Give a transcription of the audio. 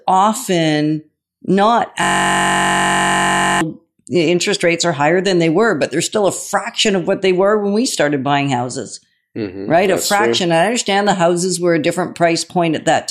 often not although interest rates are higher than they were, but they're still a fraction of what they were when we started buying houses. Mm-hmm, right? A fraction. True. I understand the houses were a different price point at that